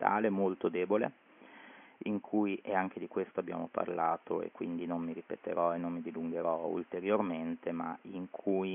molto debole in cui, e anche di questo abbiamo parlato e quindi non mi ripeterò e non mi dilungherò ulteriormente, ma in cui